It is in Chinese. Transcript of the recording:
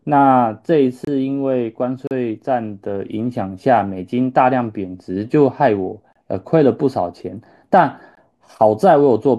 那这一次因为关税战的影响下，美金大量贬值，就害我呃亏了不少钱。但好在我有做